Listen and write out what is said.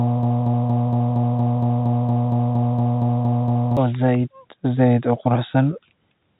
oo sait uqurux san